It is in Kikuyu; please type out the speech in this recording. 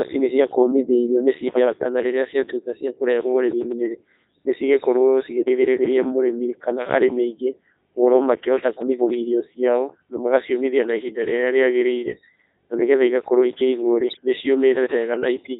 macini cia kũmithia irio nĩ cia bata, na rĩrĩa ciatuĩka ciakũrehwo ũrĩmi-inĩ rĩ, nĩcigũkorwo cigĩteithĩrĩria mũrĩmi kana arĩmi aingĩ gũkorwo makĩhota kũmithia irio ciao na magaciũmithia na ihinda rĩrĩa rĩagĩrĩire, na nĩgetha igakorwo ikĩigwo rĩ, nĩciũmĩte wega na